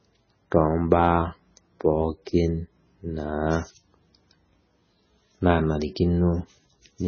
tombaa pookin naa nanarikino